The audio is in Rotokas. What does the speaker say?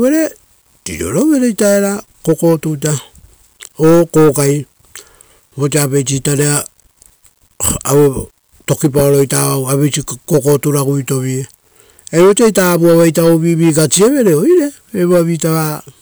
eari rirorovere ita kokotu ora kokai vosa apeisi ita rera tokipaoro avau apeisi kokotu raguitoa vii. Ari vosia ovuvi ita ruipauvere aiosia oire, evoavia-ita